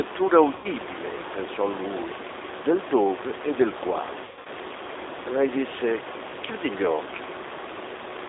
lettura udibile, pensò lui, del dove e del quando. Lei disse, chiudi gli occhi.